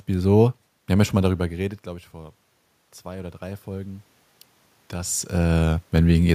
Beispiel so, wir haben ja schon mal darüber geredet, glaube ich, vor zwei oder drei Folgen, dass, äh, wenn wir ihn